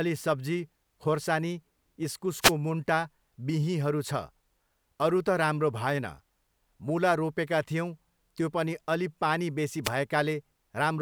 सब्जी, खोर्सानी, इस्कुसको मुन्टा, बिहीँहरू छ, अरू त राम्रो भएन। मुला रोपेका थियौँ, त्यो पनि अलि पानी बेसी भएकाले राम्रो